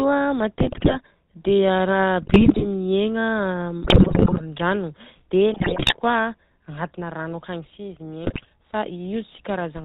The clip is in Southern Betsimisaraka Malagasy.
a matetika an dia a raha biby miegna amoromorondrano. Dia na izy koa agnatina rano akagny si izy miegna fa io tsy karazagna